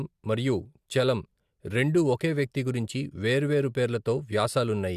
మరియు చలం రెండూ ఒకే వ్యక్తి గురించి వేర్వేరు పేర్లతో వ్యాసాలున్నాయి.